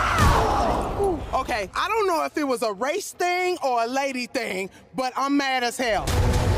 Okay, I don't know if it was a race thing or a lady thing, but I'm mad as hell.